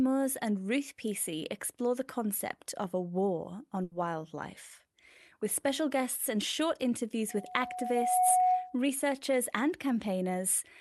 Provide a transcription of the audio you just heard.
Moores and Ruth Peacey explore the concept of a war on wildlife. With special guests and short interviews with activists, researchers, and campaigners,